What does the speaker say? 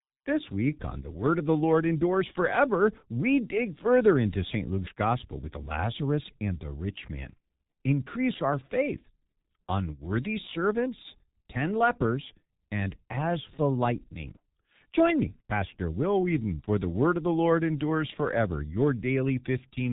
This week on The Word of the Lord Endures Forever, we dig further into St. Luke's Gospel with the Lazarus and the rich man. Increase our faith. Unworthy servants, 10 lepers, and as the lightning. Join me, Pastor Will Weedon, for The Word of the Lord Endures Forever, your daily 15